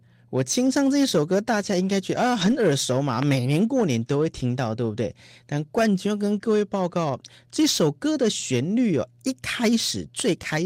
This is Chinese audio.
我清唱这一首歌，大家应该觉得啊很耳熟嘛，每年过年都会听到，对不对？但冠军跟各位报告，这首歌的旋律哦，一开始最开